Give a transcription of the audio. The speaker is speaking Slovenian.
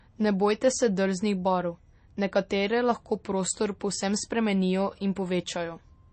Ne bojte se drznih barv, nekatere lahko prostor povsem spremenijo in povečajo.